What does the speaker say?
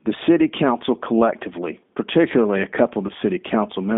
the city council collectively, particularly a couple of city council